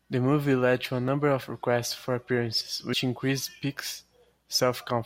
The movie led to a number of requests for appearances, which increased Peek's self-confidence.